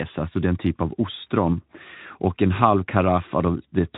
alltså den typ av ostron, och en halv karaff av det